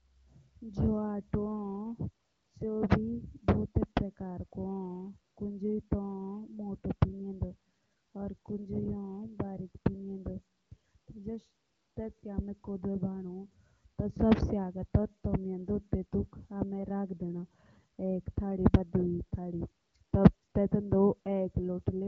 जोश आतो हन तो सेवो मोटो भी होन या पतलो भी। एतो अलग-अलग अनाज होन जोसो गेहू को कुकड़ी को कोदो को या भी बोरी अनाज को जेटला एस्टेमल अलग-अलग